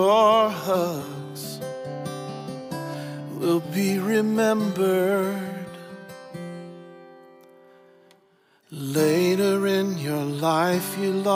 your hugs will be remembered later in your life. You